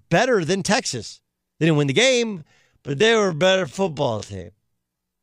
better than Texas. They didn't win the game, but they were a better football team.